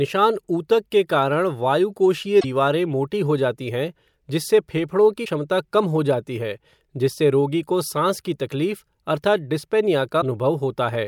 निशान ऊतक के कारण वायुकोशीय दीवारें मोटी हो जाती हैं, जिससे फेफड़ों की क्षमता कम हो जाती है जिससे रोगी को साँस की तकलीफ अर्थात् डिस्पनिया का अनुभव होता है।